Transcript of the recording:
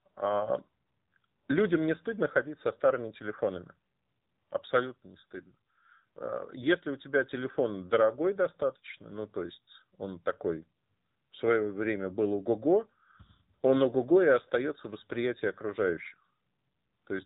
А, людям не стыдно ходить со старыми телефонами. Абсолютно не стыдно. А, если у тебя телефон дорогой достаточно, ну, то есть он такой в свое время был у го он у го и остается восприятие окружающих. То есть